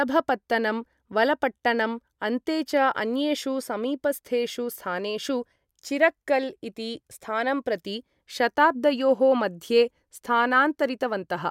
वलभपत्तनम् वलपट्टणम् , अन्ते च अन्येषु समीपस्थेषु स्थानेषु चिरक्कल् इति स्थानं प्रति शताब्दयोः मध्ये स्थानान्तरितवन्तः ।